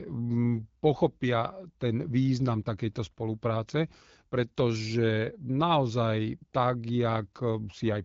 mm, pochopia ten význam takejto spolupráce, pretože naozaj tak, jak e, si aj